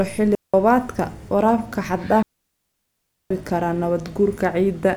xilli-roobaadka, waraabka xad-dhaafka karaa nabaad-guurka ciidda.